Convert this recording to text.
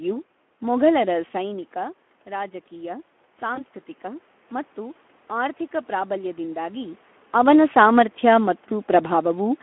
ಮೊಘಲರ ಸೈನಿಕ, ರಾಜಕೀಯ, ಸಾಂಸ್ಕೃತಿಕ ಮತ್ತು ಆರ್ಥಿಕ ಪ್ರಾಬಲ್ಯದಿಂದಾಗಿ ಅವನ ಸಾಮರ್ಥ್ಯ ಮತ್ತು ಪ್ರಭಾವವು